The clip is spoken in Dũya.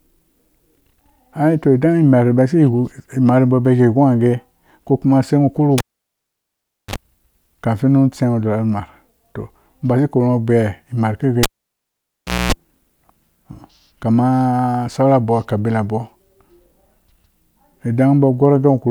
ai to idan mar basi imar bɔɔ bai gwhongwhom nghagee ko kuma sei ngha kafun nu tsee ngho dora mar to basi korhu ngho gbe mar kiwu ka ma saura bɔ kabila bo idan ba gor ngho gee ngho korhu